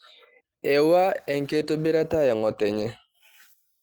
Ewa enkitobirata eng'otonye.